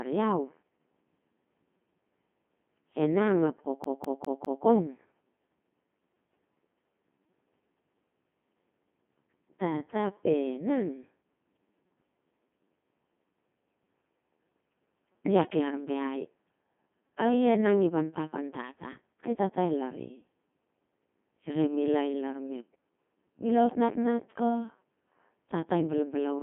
iau enang ap kokong, tata ap enang dia ke arbeai, ai enang ivan pa kan tata, ai tata ilar ire mila ilar mep, mila ot natnat ka, tata i balabalaure